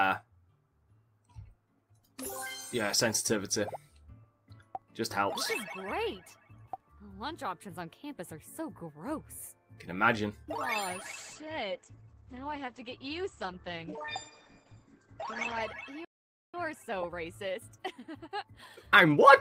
Yeah, sensitivity. Just helps. This is great. The Lunch options on campus are so gross. Can imagine. Oh shit. Now I have to get you something. God, you're so racist. I'm what?